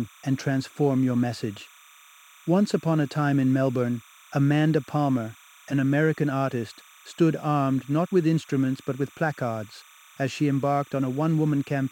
and transform your message. Once upon a time in Melbourne, Amanda Palmer, an American artist, stood armed not with instruments but with placards as she embarked on a one woman